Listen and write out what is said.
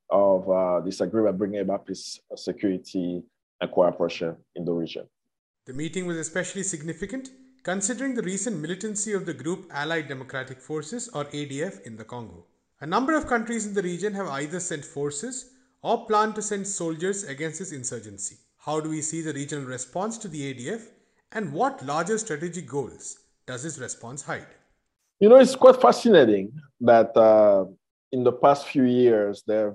of uh, this agreement bringing about peace, uh, security, and cooperation in the region. The meeting was especially significant considering the recent militancy of the group Allied Democratic Forces or ADF in the Congo. A number of countries in the region have either sent forces or plan to send soldiers against this insurgency. How do we see the regional response to the ADF and what larger strategic goals does his response hide? You know, it's quite fascinating that uh, in the past few years there,